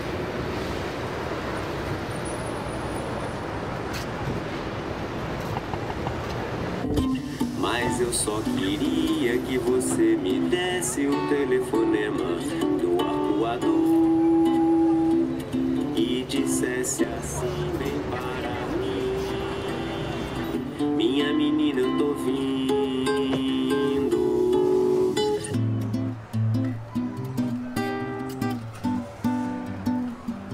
Mas eu só queria que você me desse um telefonema do arruador e dissesse assim bem para mim, minha menina.